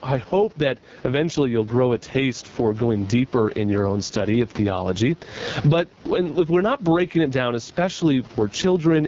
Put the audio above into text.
I, I hope that eventually you'll grow a taste for going deeper in your own study of theology. But when, if we're not breaking it down, especially for children